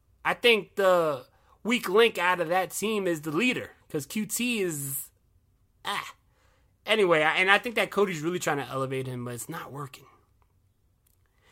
I think the weak link out of that team is the leader because QT is ah. Anyway, and I think that Cody's really trying to elevate him, but it's not working.